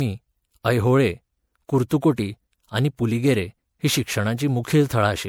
ऐहोळे, कुर्तुकोटी आनी पुलिगेरे हीं शिक्षणाचीं मुखेल थळां आशिल्लीं.